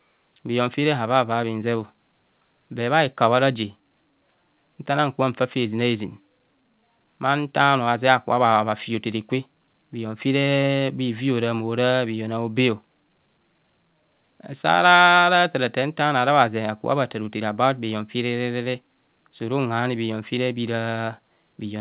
bhiyon fire havava bhinsebho bur bha heka bhe araje nta hara nka mfa fi hezi ahezin bhanta bhano bhazen aka bhafi oter kwe bhiyon fireere bhivi ora mora bhiyon a'obe sarataratar hotere afi ntano ahara bhazen bhata hotere bhabemgha bhigonfinere suru unhani bhihon fire ora sun hani bhi- yon fi ora bhiyon